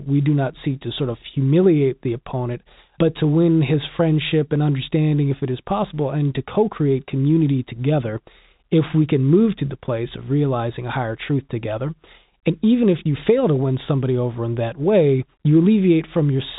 we do not seek to sort of humiliate the opponent, but to win his friendship and understanding if it is possible, and to co create community together if we can move to the place of realizing a higher truth together. And even if you fail to win somebody over in that way, you alleviate from